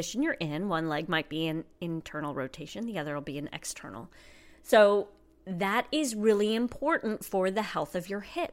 position you're in, one leg might be in internal rotation, the other will be in external. So that is really important for the health of your hips.